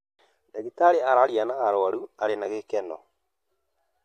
Ndagĩtarĩ araaria na arũaru ena gĩkeno